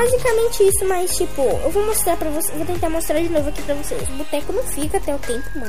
basicamente isso, mas tipo, eu vou mostrar pra vocês, vou tentar mostrar de novo aqui pra vocês. O boteco não fica até o tempo,